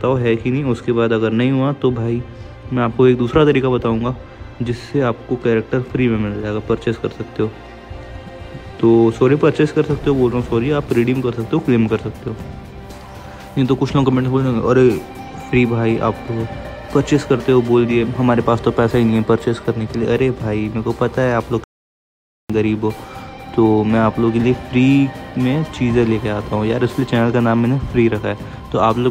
बताओ है कि नहीं उसके बाद अगर नहीं हुआ तो भाई मैं आपको एक दूसरा तरीका बताऊँगा जिससे आपको कैरेक्टर फ्री में मिल जाएगा परचेस कर सकते हो तो सॉरी परचेस कर सकते हो बोल रहा हूँ सॉरी आप रिडीम कर सकते हो क्लेम कर सकते हो नहीं तो कुछ लोग कमेंट बोल रहे अरे फ्री भाई आप परचेस करते हो बोल दिए हमारे पास तो पैसा ही नहीं है परचेस करने के लिए अरे भाई मेरे को पता है आप लोग गरीब हो तो मैं आप लोग के लिए फ्री में चीज़ें लेके आता हूँ यार इसलिए चैनल का नाम मैंने फ्री रखा है तो आप लोग